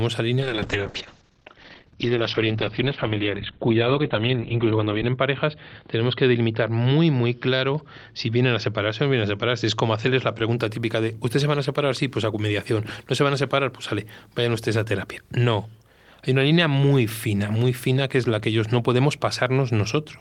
famosa línea de la terapia y de las orientaciones familiares. Cuidado que también, incluso cuando vienen parejas, tenemos que delimitar muy, muy claro si vienen a separarse o no vienen a separarse. Es como hacerles la pregunta típica de, ¿ustedes se van a separar? Sí, pues a mediación. ¿No se van a separar? Pues sale, vayan ustedes a terapia. No. Hay una línea muy fina, muy fina, que es la que ellos no podemos pasarnos nosotros.